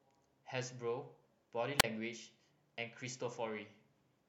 Hasbro Body Language and Cristofori